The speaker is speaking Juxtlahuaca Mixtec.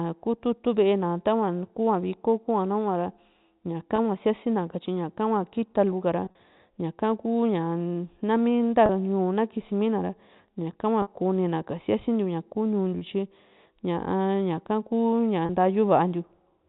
kututu ve´e tahua nkua viko kuara ñaka hua síasina ñaka hua kita luka ra ñaka ku´ña naami nta ñuu na kisimina ra ñaka hua kunina ka siasintiu kuu ñuu ntiu tyi ñaa ña´ka kuu ntayuu va´a ntiu